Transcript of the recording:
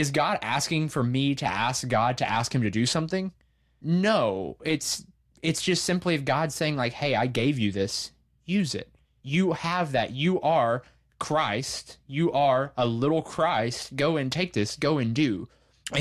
is God asking for me to ask God to ask him to do something? No, it's it's just simply of God saying like, "Hey, I gave you this. Use it. You have that. You are Christ. You are a little Christ. Go and take this. Go and do."